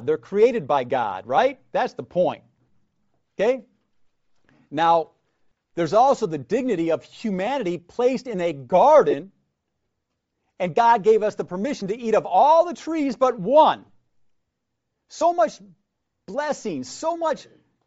They're created by God, right? That's the point. Okay? Now, there's also the dignity of humanity placed in a garden, and God gave us the permission to eat of all the trees but one. So much blessing, so much